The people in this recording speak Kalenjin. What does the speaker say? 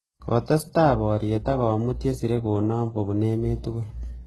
Kotestai boriet ak komut chesirei konom kopun emet tugul